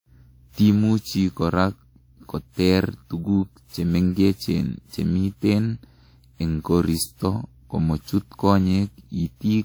timuchi korak koter tuguk chemengechen chemiten en koristo komochut konyek, itik